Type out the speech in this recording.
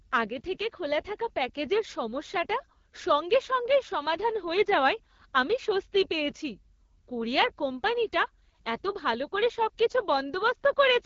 আগে থেকে খোলা থাকা প্যাকেজের সমস্যাটা সঙ্গে সঙ্গেই সমাধান হয়ে যাওয়ায় আমি স্বস্তি পেয়েছি। ক্যুরিয়ার কোম্পানিটা এত ভালো করে সবকিছু বন্দোবস্ত করেছে!